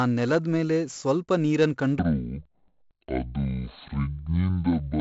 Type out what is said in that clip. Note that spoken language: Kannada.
ನಾನ್ ನೆಲದ್ ಮೇಲೆ ಸ್ವಲ್ಪ ನೀರನ್ ಕಂಡ್ರು ಅದು ಫ್ರಿಜ್ನಿಂದ